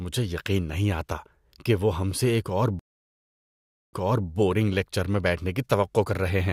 مجھے یقین نہیں آتا کہ وہ ہم سے ایک اور بورنگ لیکچر میں بیٹھنے کی توقع کر رہے ہیں۔